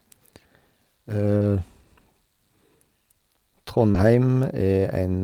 Trondheim er en